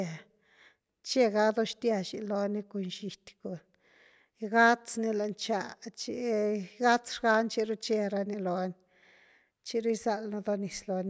tche-tche ga do xtyax lony cun xity, cun gickarz ni lany cha, tchi gigatz xgani tchi ru che ra ni lony, chiru gizald nú do niz loni